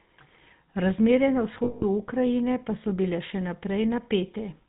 Razmere na vzhodu Ukrajine pa so bile še naprej napete.